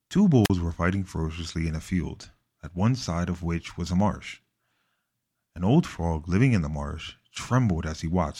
Two bulls were fighting ferociously in a field, at one side of which was a marsh. An old frog living in the marsh trembled as he watched